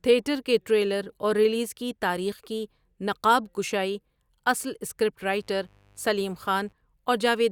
theatre کے trailer اور release کی تاریخ کی نقاب کشائی اصل اسکرپٹ رائٹر سلیم خان اور جاوید